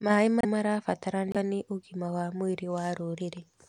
Maĩ marabataranĩka nĩ ũgima wa mwĩrĩ wa rũrĩrĩ.